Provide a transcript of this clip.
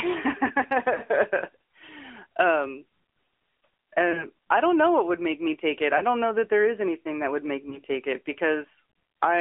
I? Um, and I don't know what would make me take it. I don't know that there is anything that would make me take it because I